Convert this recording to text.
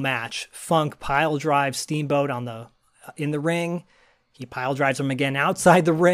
match. Funk pile drives Steamboat on the uh, in the ring. He pile drives him again outside the